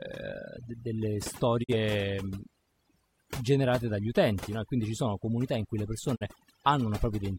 delle storie mm, generate dagli utenti, no? quindi ci sono comunità in cui le persone hanno una propria